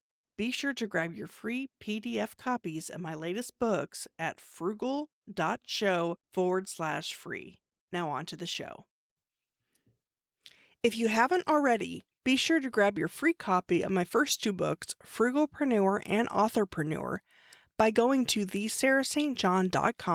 Be sure to grab your free PDF copies of my latest books at frugal.show forward slash free. Now, on to the show. If you haven't already, be sure to grab your free copy of my first two books, Frugalpreneur and Authorpreneur, by going to thesarahstjohn.com